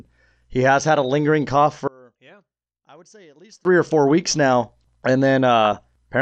he has had a lingering cough for yeah, I would say at least three or four weeks now. And then uh,